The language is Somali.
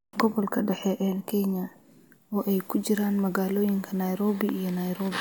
Gobolka dhexe ee Kenya, oo ay ku jiraan magaalooyinka Nairobi iyo Nairobi.